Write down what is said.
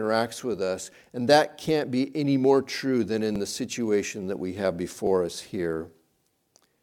interacts with us, and that can't be any more true than in the situation that we have before us here.